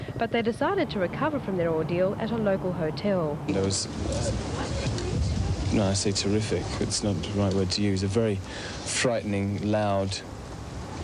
but they decided to recover from their ordeal at a local hotel. There was no, I say terrific, it's not the right word to use, a very frightening, loud